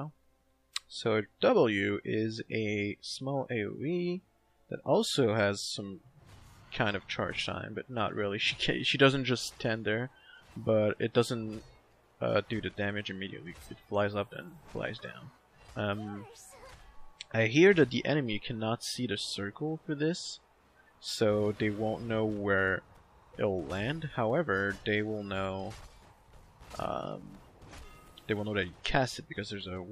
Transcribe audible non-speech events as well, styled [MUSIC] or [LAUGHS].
well. So W is a small AoE that also has some kind of charge time, but not really. [LAUGHS] She she doesn't just stand there, but it doesn't uh, do the damage immediately. It flies up and flies down. Um, I hear that the enemy cannot see the circle for this, so they won't know where it'll land. However, they will know. Um, they will know that you cast it because there's a